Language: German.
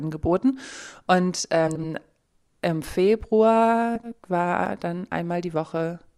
angeboten. Und ähm, im Februar war dann einmal die Woche